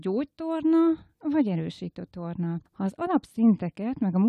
gyógytorna, vagy erősítő torna. Ha az alapszinteket, meg a